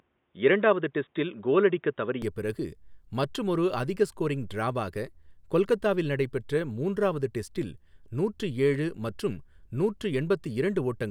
இரண்டாவது டெஸ்டில் கோல் அடிக்கத் தவறிய பிறகு, மற்றுமொரு அதிக ஸ்கோரிங் டிராவாக, கொல்கத்தாவில் நடைபெற்ற மூன்றாவது டெஸ்டில் நூற்று ஏழு மற்றும் நூற்று எண்பத்து இரண்டு ஓட்டங்கள்